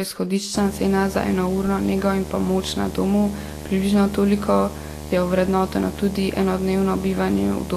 je izhodiščna cena za enourno nego in pomoč na domu, približno toliko je ovrednoteno tudi enodnevno bivanje v